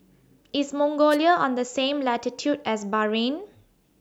IS Mongolia on The same latitude as Bahrain